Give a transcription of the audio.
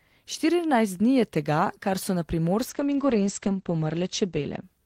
Štirinajst dni je tega, kar so na Primorskem in Gorenjskem pomrle čebele.